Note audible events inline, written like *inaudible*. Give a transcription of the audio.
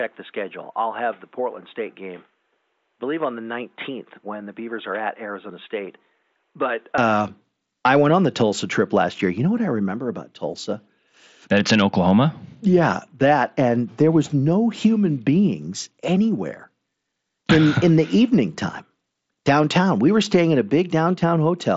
checked the schedule. I'll have the Portland State game, I believe on the 19th when the Beavers are at Arizona State. But uh, I went on the Tulsa trip last year. You know what I remember about Tulsa? That it's in Oklahoma? Yeah, that. And there was no human beings anywhere in, *sighs* in the evening time downtown. We were staying in a big downtown hotel.